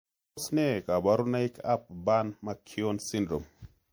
Tos ne kaborunoik ab burn mckeown syndrome?